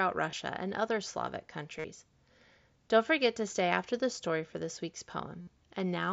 Russia and other Slavic countries. Don't forget to stay after the story for this week's poem. And now